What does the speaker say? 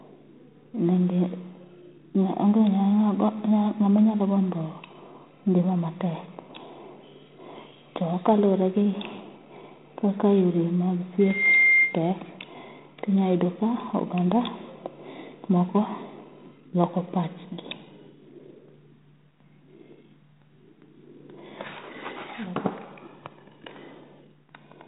ne ngi, onge ng'ama nyalo gombo ngima matek, to kaluworegi kaka yore mag thieth tek, tinyayudo ka oganda moko loko pachgi.